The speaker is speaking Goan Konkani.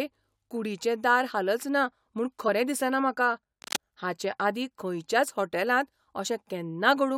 कुडीचें दार हालचना म्हूण खरें दिसना म्हाका! हाचे आदीं खंयच्याच होटॅलांत अशें केन्ना घडूंक